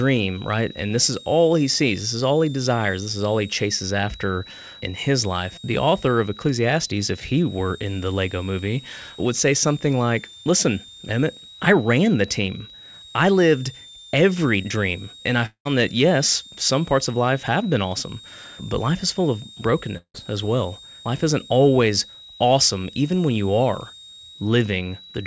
dream, right? And this is all he sees, this is all he desires, this is all he chases after in his life. The author of Ecclesiastes, if he were in the Lego movie, would say something like, Listen, Emmett, I ran the team. I lived every dream. And I found that, yes, some parts of life have been awesome, but life is full of brokenness as well. Life isn't always awesome, even when you are living the